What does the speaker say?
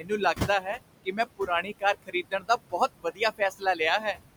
ਮੈਨੂੰ ਲੱਗਦਾ ਹੈ ਕਿ ਮੈਂ ਪੁਰਾਣੀ ਕਾਰ ਖ਼ਰੀਦਣ ਦਾ ਬਹੁਤ ਵਧੀਆ ਫ਼ੈਸਲਾ ਲਿਆ ਹੈ।